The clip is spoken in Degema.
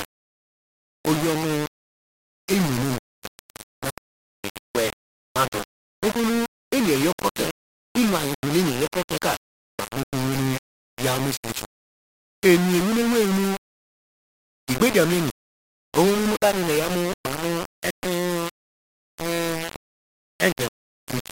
oyi onu imo nene meblemase mekro deri kwe, madu ohonu eni eyokrote enuvineni iyokrote ka baw mekrowene yow misinesiyo, ohonu imo daneni eyaw mu egene eyi tul